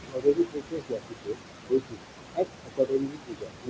have already purchased their tickets they should act accordingly to their informed